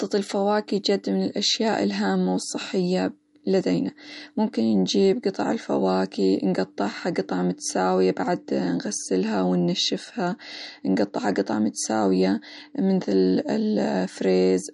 الفواكه جد من الأشياء الهامة، والصحية لدينا، ممكن نجيب قطع الفواكه، نقطعها قطع متساوية بعد نغسلها ،وننشفها، نقطعها قطع متساوية مثل: الفريز